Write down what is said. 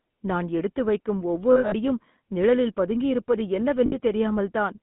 நான் எடுத்து வைக்கும் ஒவ்வொரு அடியும் நிழலில் பதுங்கியிருப்பது என்னவென்று தெரியாமல் தான்